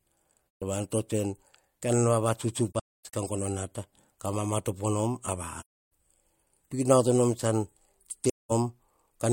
Sova ne tso tsue nu, kan vavatsuts upas kan gono nata, ka ma ma topo nom a vanu. Kita onoto nom tsan tete nom ka